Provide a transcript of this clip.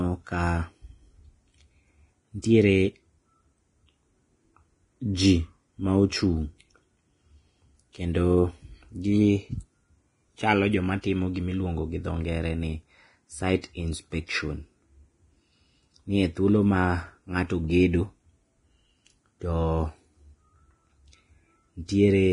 ka ntiere ji maochung' kendo gichalo jomatimo gima iluongo gi dho ngere ni site inspection. Niye thuolo ma ng'ato ogedo to ntiere